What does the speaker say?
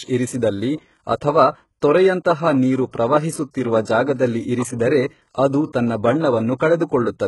ಇರಿಸಿದಲ್ಲಿ ಅಥವಾ ತೊರೆಯಂತಹಾ ನೀರು ಪ್ರವಹಿಸುತ್ತಿರುವ ಜಾಗದಲ್ಲಿ ಇರಿಸಿದರೆ ಅದು ತನ್ನ ಬಣ್ಣವನ್ನು ಕಳೆದುಕೊಳ್ಳುತ್ತದೆ